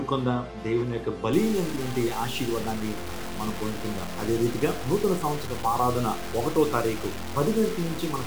ఎదుర్కొందా దేవుని యొక్క బలీనటువంటి ఆశీర్వాదాన్ని మనం పొందుకుందాం అదే రీతిగా నూతన సంవత్సర ఆరాధన ఒకటో తారీఖు పది గంటల నుంచి మన